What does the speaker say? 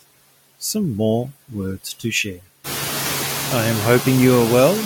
some more words to share. I am hoping you are well.